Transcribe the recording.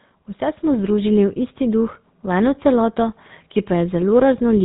Vse smo združili v isti duh, v eno celoto, ki pa je zelo raznolika.